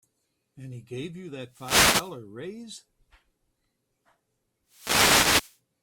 And he gave you that five dollar raise.